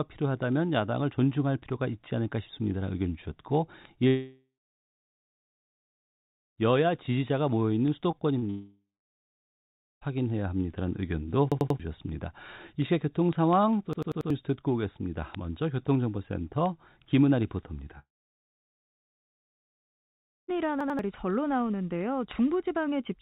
필요하다면 야당을 존중할 필요가 있지 않을까 싶습니다라는 의견 주셨고 여야 지지자가 모여 있는 수도권입니다. 확인해야 합니다라는 의견도 보내 주셨습니다. 이 시각 교통 상황 또 헤드라인 뉴스 듣고 오겠습니다. 먼저 교통정보센터 김은아 리포터입니다. 그만이라는 말이 절로 나오는데요. 중부지방의